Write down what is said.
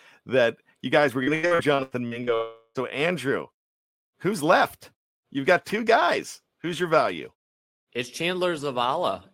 that you guys were going to go Jonathan Mingo So, Andrew, who's left? You've got two guys. Who's your value? It's Chandler Zavala.